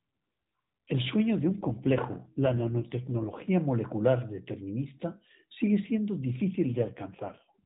El sueño de un complejo, la nanotecnología molecular determinista sigue siendo difícil de alcanzar.